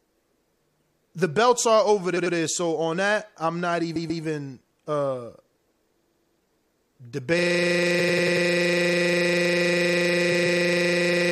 the belts are over there, so on that I'm not even uh debating